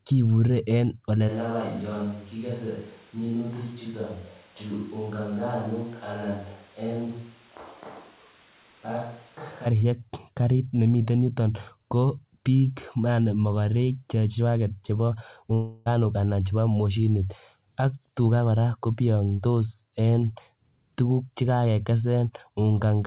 ibure en olobo yon kikese minutik chuton cheu unga nganuk anan ak karisiek karit nemiten yutok ko biik yaani makarek chechwaket chebo nganok anan chebo machinit ak tuga kora kobiyondose eng tuguk chekake kesen unga